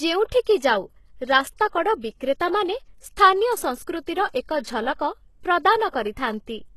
ଯେଉଁଠିକି ଯାଉ, ରାସ୍ତାକଡ଼ ବିକ୍ରେତାମାନେ ସ୍ଥାନୀୟ ସଂସ୍କୃତିର ଏକ ଝଲକ ପ୍ରଦାନ କରିଥାନ୍ତି।